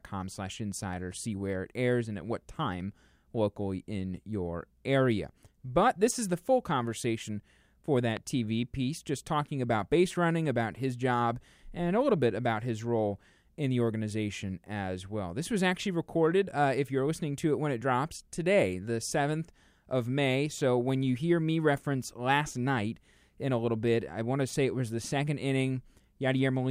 slash insider, see where it airs and at what time locally in your area. But this is the full conversation for that TV piece, just talking about base running, about his job, and a little bit about his role in the organization as well. This was actually recorded, uh, if you're listening to it when it drops, today, the 7th of May. So when you hear me reference last night in a little bit, I want to say it was the second inning. Yadier Molina